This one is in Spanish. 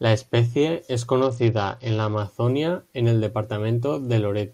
La especie es conocida en la Amazonia en el Departamento de Loreto.